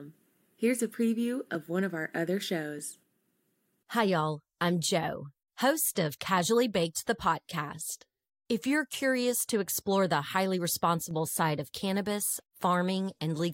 Here's a preview of one of our other shows. Hi, y'all. I'm Joe, host of Casually Baked the podcast. If you're curious to explore the highly responsible side of cannabis, farming, and